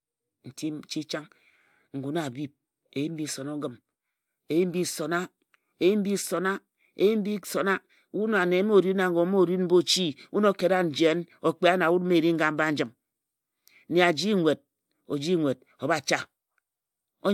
nti nti chang. ngun a bhip. eyim bi sona oŋim e yim bi sona. eyim bi sona wun ane mma o ri wun ago mma o ri wun mba ochi o kera wun jen okpek na wut mma e ri nga mba nji?nnea ji nwet o ji nwet obha cha o